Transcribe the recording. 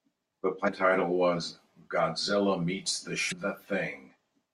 The planned title was "Godzilla Meets the and The Thing".